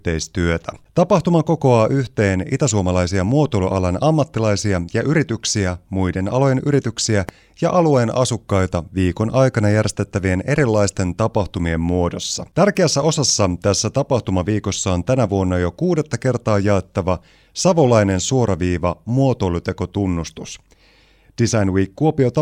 yhteistyötä. Tapahtuma kokoaa yhteen itäsuomalaisia muotoilualan ammattilaisia ja yrityksiä, muiden alojen yrityksiä ja alueen asukkaita viikon aikana järjestettävien erilaisten tapahtumien muodossa. Tärkeässä osassa tässä tapahtumaviikossa on tänä vuonna jo kuudetta kertaa jaettava savolainen suoraviiva muotoilutekotunnustus. Design Week Kuopio